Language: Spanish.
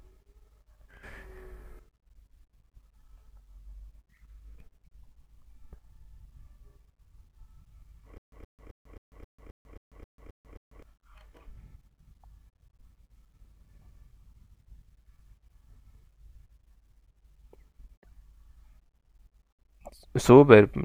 Súper,